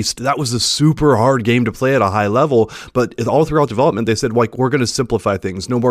That was a super hard game to play at a high level. But all throughout development, they said, like, we're going to simplify things. No more